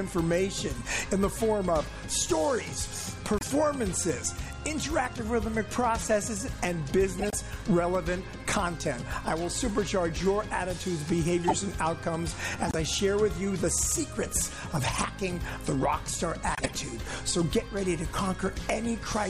information in the form of stories, performances, interactive rhythmic processes, and business relevant content. I will supercharge your attitudes, behaviors, and outcomes as I share with you the secrets of hacking the rockstar attitude. So get ready to conquer any